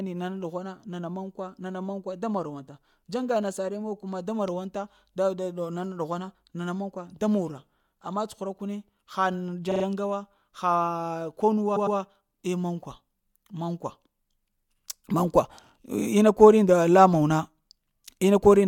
na ɗughwana, nana mankwa nana nana mankwa da marawanta dzaŋga nasare mon ku da marawanta da-da-da na ɗughwana nana manka da mara amma cuhura kuni ha dzaŋga wa, haaa ko nuwa eh mankwa, mankwa mankwa? Ina kori nda la muwa na ina kori